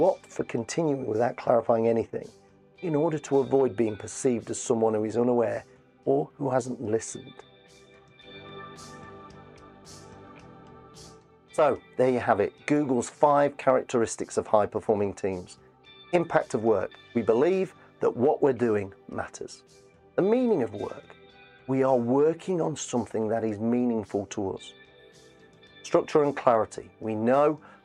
opt for continuing without clarifying anything in order to avoid being perceived as someone who is unaware or who hasn't listened? So there you have it, Google's five characteristics of high performing teams. Impact of work, we believe that what we're doing matters. The meaning of work, we are working on something that is meaningful to us. Structure and clarity, we know